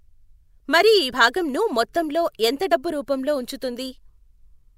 మరి ఈభాగంను మొత్తంలో ఎంత డబ్బు రూపంలో వుంచుతుంది?